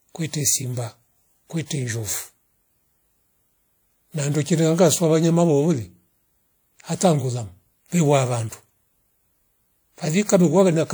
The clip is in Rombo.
kwete simba, kwete njovu mandu kirianga asuwa vanyema vowi hata ngola ni wavandu paveka wawe